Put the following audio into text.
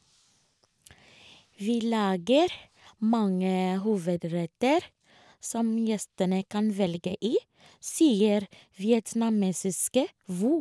- Vi lager mange hovedretter, som gjestene kan velge i, sier vietnamesiske Vo.